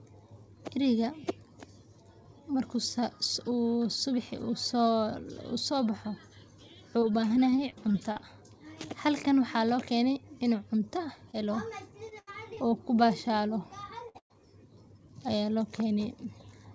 , eriga marki uu subixi sobaxo wuxu ubahanyahasy cunta, halkan waxaa lokene in uu cunta helo uu ku bashalo ayaa lo kene